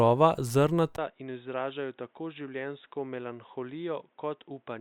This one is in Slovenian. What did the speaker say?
surova, zrnata in izražajo tako življenjsko melanholijo kot upanje.